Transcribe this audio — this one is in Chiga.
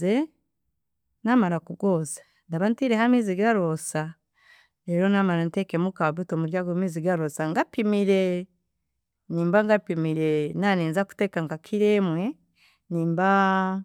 naamara kugwoza, ndaba ntiriho amiizi garoosa, reero naamara ntekemu ka buto mwaryago miizi garoosa ngapimire, nimba nga pimire naninza kuteeka nka kiro emwe nimba